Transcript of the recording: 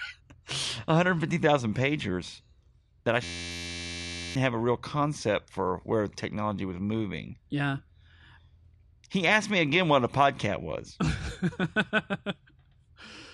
150,000 pagers that I should have a real concept for where technology was moving. Yeah. He asked me again what a podcast was.